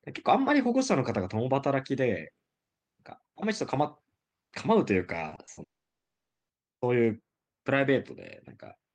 結構あんまり保護者の方が共働きで、なんかあんまりちょっとかま、構うというか、そそういうプライベートで、なんか、